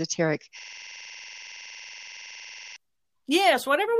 esoteric Yes, whatever